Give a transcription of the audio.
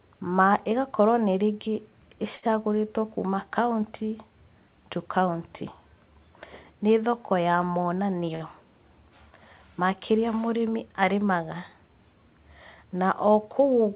ma ĩgakorwo n ĩ rĩngĩ ĩcagũrĩtwo kuma kauntĩ to kauntĩ nĩ thokjo ya monanio ma kĩrĩa mũrĩmi arĩmaga, na okũu ũguo